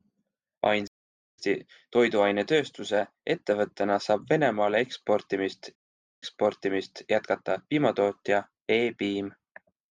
Ainsa Eesti toiduainetööstuse ettevõttena saab Venemaale eksportimist jätkata piimatootja E-piim.